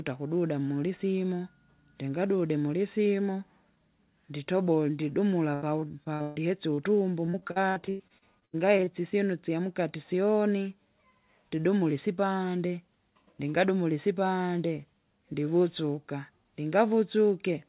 kududa mulisimo, ndingadude mulisimo, nditoboe ndidumula pau- pamdihesa utumbo mukati, lingahesisye isyinu syamukati syooni ndidumule isipande, ndingadumule isipande, ndivusuka. Ndingavusuke